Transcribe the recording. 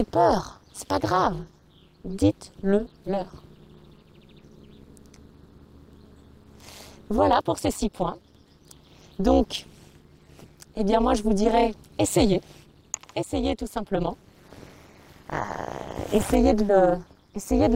peur, c'est pas grave. Dites-le leur. Voilà pour ces six points. Donc, eh bien moi je vous dirais essayez, essayez tout simplement. Euh, essayez, de le, essayez de